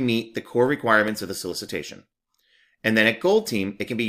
meet the core requirements of the solicitation. And then at gold team, it can be